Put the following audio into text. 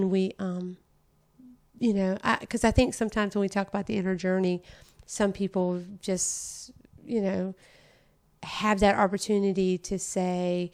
we um, you know, because I, I, think sometimes when we talk about the inner journey, some people just, you know, have that opportunity to say,